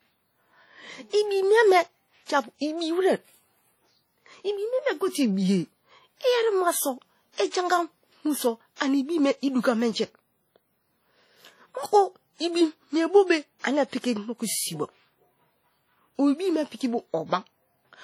ibi mie me ibi wite ibi mieme gote ibiye iyeri maso ijanga mu so ani ibi idunga menji moku ibi mei bo be ane piki moke sibo osibo me piki bo oba,